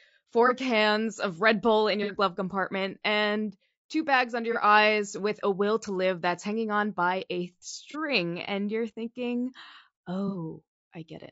four cans of Red Bull in your glove compartment and two bags under your eyes with a will to live that's hanging on by a string. And you're thinking, oh, I get it